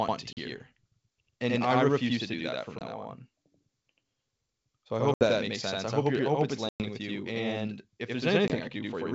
to hear. And I refuse to do that from now on. So I hope that makes sense. I hope you hope it's landing with you. And if there's anything I could do for you,